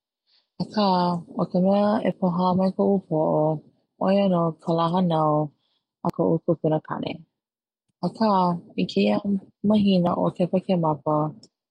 aka o ka mea e pohā ma koʻu poʻo ʻoia no ka lā hanau o koʻu kupunakane aka i keia mahina o kepakemapa